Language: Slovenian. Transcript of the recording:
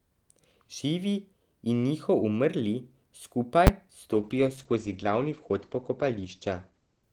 Živi in njihov umrli skupaj stopijo skozi glavni vhod pokopališča.